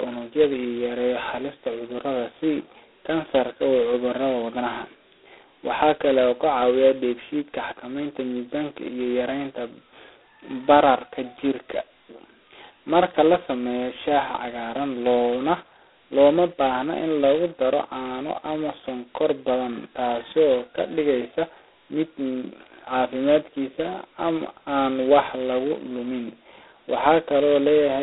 unugyada iyo yareeyo halista cudurrada sida kansarka iyo cudurrada wadnaha. Waxaa kale oo uu caawiyaa dheefshiidka, xakameynta miisaanka, iyo yaraynta bararka jirka. Marka la samaynayo shaaha cagaaran, looma baahna in lagu daro caano ama sonkor badan, taasoo ka dhigaysa mid caafimaadkiisa aan wax lagu lumin. Wuxuu kaloo leeyahay